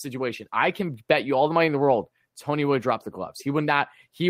situation. I can bet you all the money in the world, Tony would have dropped the gloves. He would not. He